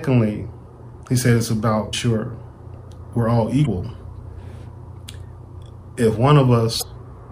he said it's about sure we're all equal. If one of us